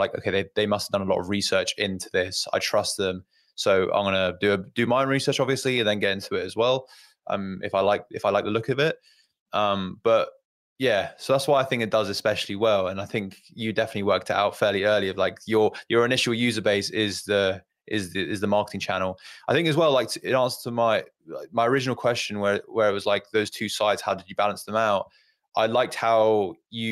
like okay, they they must have done a lot of research into this. I trust them, so I'm gonna do a, do my own research obviously, and then get into it as well. Um, if I like if I like the look of it. Um, but yeah, so that's why I think it does especially well, and I think you definitely worked it out fairly early. Of like your your initial user base is the is the, is the marketing channel. I think as well, like in answer to my my original question, where where it was like those two sides, how did you balance them out? I liked how